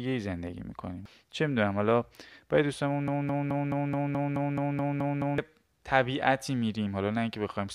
دیگه زندگی میکنیم چه میدونم حالا با دوستمون طبیعتی میریم حالا نه اینکه بخوایم